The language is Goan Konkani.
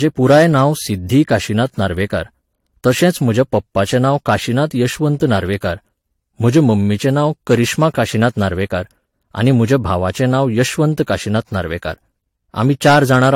पुराय नांव सिध्दी काशिनाथ नार्वेकार, तशेंच म्हज्या पप्पाचें नांव काशिनाथ यशवंत नार्वेकार, म्हजे मम्मीचें नांव करिश्मा काशिनाथ नार्वेकार, आनी म्हज्या भावाचें नांव यशवंत काशिनाथ नार्वेकार. आमी चार जाणां